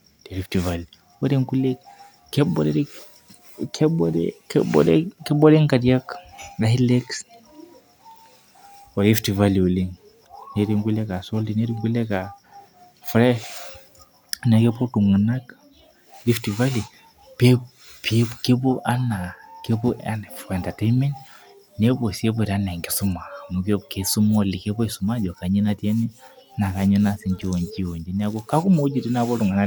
terift valley ore nkulie kebore kebore nkariak oleng netii nkulie aa fresh neaku kepuo ltunganak rift valley kepuo anaa si epoito anaa enkisuma neaku kakumok wuejitin napuo ltung'anak.